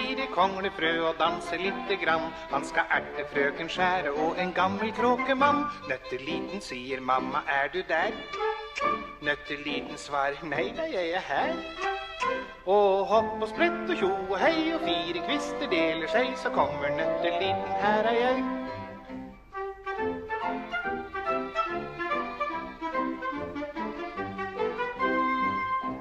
fire konglefrø og danse lite grann. Han skal erte frøken Skjære og en gammel kråkemann. Nøtteliten sier 'mamma, er du der'? Nøtteliten svarer nei da, jeg er her. Og hopp og sprett og tjo og hei, og fire kvister deler seg, så kommer Nøtteliten, her er jeg.